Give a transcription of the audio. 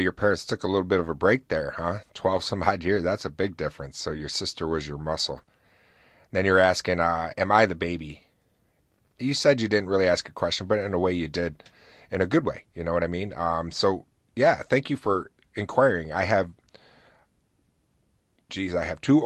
your parents took a little bit of a break there, huh? 12 some odd years, that's a big difference. So your sister was your muscle. Then you're asking, uh, Am I the baby? You said you didn't really ask a question, but in a way you did, in a good way. You know what I mean? Um, so, yeah, thank you for inquiring. I have, geez, I have two